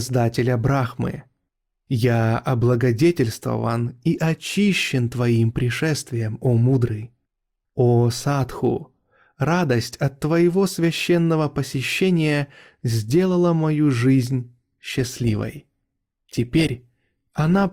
Создателя Брахмы – я облагодетельствован и очищен твоим пришествием, о мудрый. О садху, радость от твоего священного посещения сделала мою жизнь счастливой. Теперь она